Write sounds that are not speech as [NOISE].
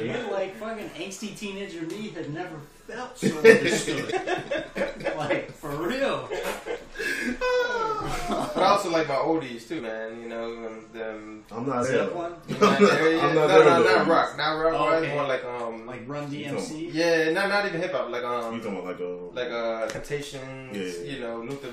Dude, like, fucking angsty teenager me had never felt so understood. [LAUGHS] like for real. But I also like my oldies too, man. You know, them. I'm not there. Zeppelin? not there I'm not no, there no, not rock, not rock. Oh, okay. More like um, Like Run DMC. yeah, not not even hip hop. Like um, you talking about like a uh, like uh, Temptations. Yeah, yeah, yeah. You know, Luther